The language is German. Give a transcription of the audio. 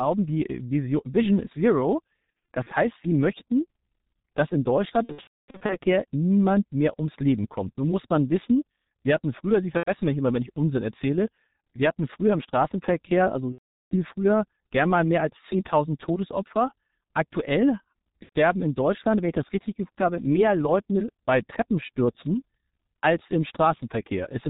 glauben, die Vision, Vision Zero. Das heißt, sie möchten dass in Deutschland im Straßenverkehr niemand mehr ums Leben kommt. Nun muss man wissen, wir hatten früher, Sie verbessern mich immer, wenn ich Unsinn erzähle, wir hatten früher im Straßenverkehr, also viel früher, gern mal mehr als 10.000 Todesopfer. Aktuell sterben in Deutschland, wenn ich das richtig geguckt habe, mehr Leute bei Treppenstürzen als im Straßenverkehr. Es sind